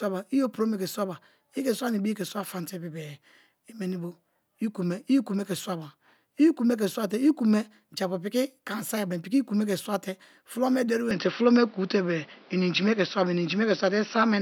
swaba, i opuro me ke swaba i ke swa na ibiye ke swa famate bebe-e i meni bo iku me i ikume ke swaba i ikume ke swate iku me japu piki ke ani bra i piki iku me ke swa te fulo me dari wenii fulo me kpo te be-e ini inji me ke swaba, i inji me ke swate isam me